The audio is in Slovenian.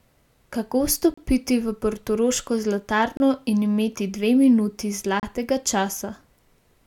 Kako vstopiti v portoroško zlatarno in imeti dve minuti zlatega časa?